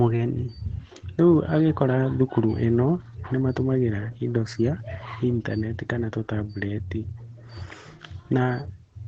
mũgeni. Rĩu agĩkora thukuru ĩno nĩmatũmagĩra indo cia intaneti kana tũtambureti na